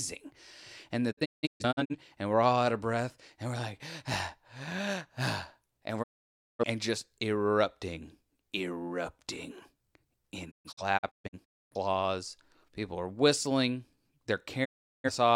and the thing is done and we're all out of breath and we're like ah, and we're and just erupting, erupting in clapping, applause. People are whistling. They're carrying us